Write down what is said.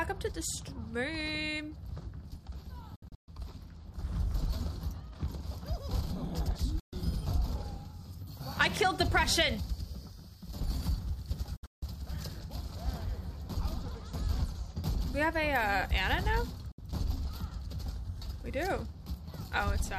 Welcome to the stream. I killed depression. We have a uh, Ana now? We do. Oh, it's